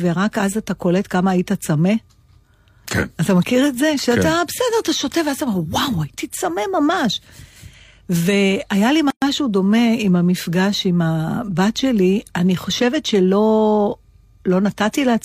ורק אז אתה קולט כמה היית צמא? כן. אתה מכיר את זה? כן. שאתה, כן. בסדר, אתה שותה ואז אתה אומר, וואו, הייתי צמא ממש. והיה לי משהו דומה עם המפגש עם הבת שלי. אני חושבת שלא לא נתתי